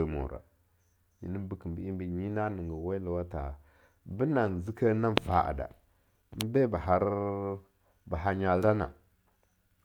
mora nan bekem be enbi nyi na ninngi weluwa tha, be nan zekeh nan fa'a da n be ba har, ba ha nyal da na